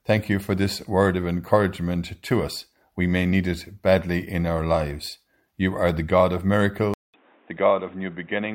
Thank you for this word of encouragement to us. We may need it badly in our lives. You are the God of miracles, the God of new beginnings,